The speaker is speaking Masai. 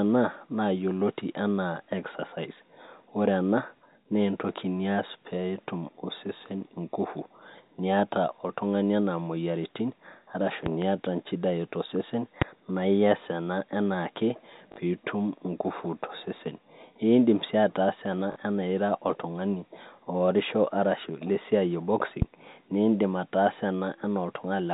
ena naa yioloti enaa exercise ore ena naa entoki niyas peetum osesen ingufu niata oltung'ani enaa moyiaritin arashi niata inchidai tosesen naiyas ena enaake piitum ingufu tosesen indim sii ataasa inchidai tosesen naa iyas ena enaake piitum ingufu tosesen indim sii ataasa ena anaa ira oltung'ani oorisho arashu lesiai e boxing nindim ataasa ena enaa oltung'ani